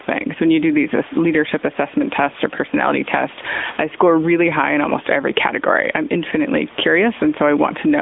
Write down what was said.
things. When you do these leadership assessment tests or personality tests, I score really high in almost every category. I'm infinitely curious, and so I want to